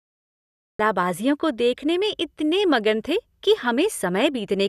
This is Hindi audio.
कलाबाजियों को देखने में इतने मगन थे कि हमें समय बीतने